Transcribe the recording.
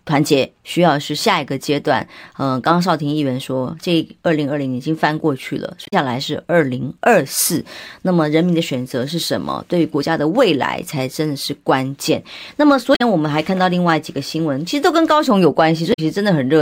团结，需要是下一个阶段。嗯，刚刚少庭议员说，这二零二零已经翻过去了，所下来是二零二四。那么人民的选择是什么？对于国家的未来才真的是关键。那么，所天我们还看到另外几个新闻，其实都跟高雄有关系。最其实真的很热